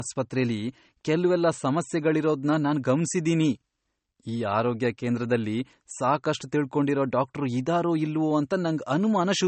ಆಸ್ಪತ್ರೆಲಿ ಕೆಲ್ವೆಲ್ಲ ಸಮಸ್ಯೆಗಳಿರೋದ್ನ ನಾನ್ ಗಮನ್ಸಿದೀನಿ. ಈ ಆರೋಗ್ಯ ಕೇಂದ್ರದಲ್ಲಿ ಸಾಕಷ್ಟ್ ತಿಳ್ಕೊಂಡಿರೋ ಡಾಕ್ಟ್ರು ಇದಾರೋ ಇಲ್ವೋ ಅಂತ ನಂಗ್ ಅನ್ಮಾನ